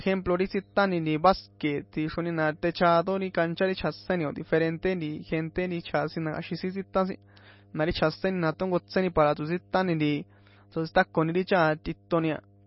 ejemplo ri tsítani baske tsixroni na techado ri cancha ri chjaséni o̱ diferente nti gente ri chjasin na kja̱xin sin tsítan sin na ri chjaséni na tónkotséni para tsotsítan nti tsótsítakoni ri chajan tꞌitoni a